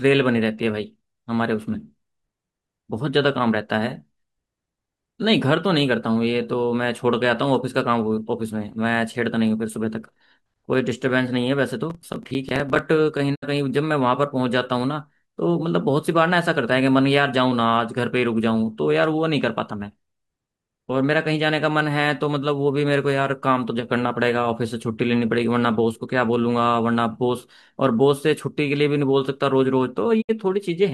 rail बनी रहती है भाई हमारे उसमें बहुत ज़्यादा काम रहता है नहीं घर तो नहीं करता हूँ ये तो मैं छोड़ के आता हूँ ऑफिस का काम ऑफिस में मैं छेड़ता नहीं हूँ फिर सुबह तक कोई डिस्टरबेंस नहीं है वैसे तो सब ठीक है बट कहीं कहीं जब मैं वहां पर पहुंच जाता हूँ ना तो मतलब बहुत सी बार ना ऐसा करता है कि मन यार जाऊँ ना आज घर पे ही रुक जाऊँ तो यार वो नहीं कर पाता मैं और मेरा कहीं जाने का मन है तो मतलब वो भी मेरे को यार काम तो जब करना पड़ेगा ऑफिस से छुट्टी लेनी पड़ेगी वरना बॉस को क्या बोलूंगा वरना बॉस और बॉस से छुट्टी के लिए भी नहीं बोल सकता रोज रोज तो ये थोड़ी चीजें